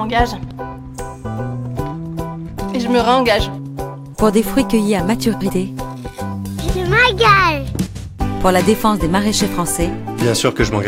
m'engage. Et je me réengage. Pour des fruits cueillis à maturité, je m'engage. Pour la défense des maraîchers français, bien sûr que je m'engage.